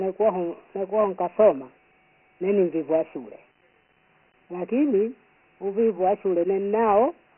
nakuwa nkasoma, mimi ni mvivu wa shule, lakini uvivu wa shule mi nnao